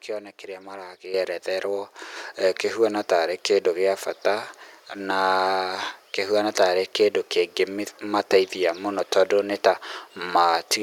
makĩone kĩrĩa marakĩeretherwo, kĩhuana tarĩ kĩndũ gĩa bata, na kĩhuana tarĩ kĩndũ kĩngĩmateithia mũno tondũ nĩ ta matigĩte